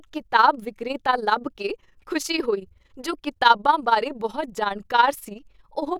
ਕਿਤਾਬ ਵਿਕਰੇਤਾ ਲੱਭ ਕੇ ਖੁਸ਼ੀ ਹੋਈ ਜੋ ਕਿਤਾਬਾਂ ਬਾਰੇ ਬਹੁਤ ਜਾਣਕਾਰ ਸੀ ਉਹ